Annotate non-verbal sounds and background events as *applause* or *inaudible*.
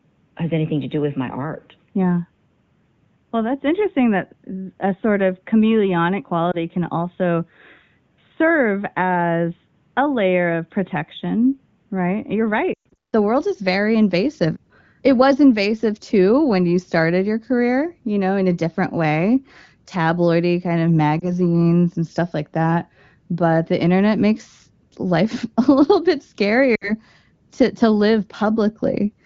has anything to do with my art. Yeah. Well, that's interesting that a sort of chameleonic quality can also serve as a layer of protection, right? You're right the world is very invasive. It was invasive too when you started your career, you know, in a different way, tabloidy kind of magazines and stuff like that. But the internet makes life *laughs* a little bit scarier to, to live publicly.